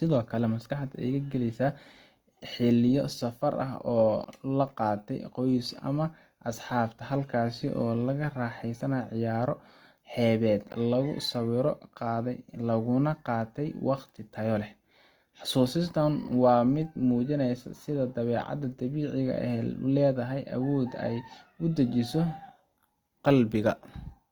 laga farista, xususistan waa miid mujinaysa sitha dawecaada dabiciga ee ledahay iyo awod ee udajiso qalbiga.